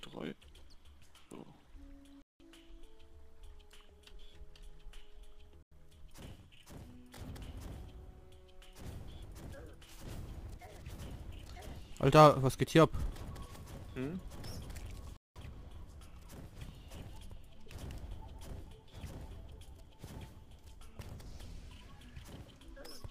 drei. So. Alter, was geht hier ab? Hm?